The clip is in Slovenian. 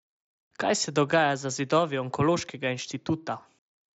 Kaj se dogaja za zidovi onkološkega inštituta?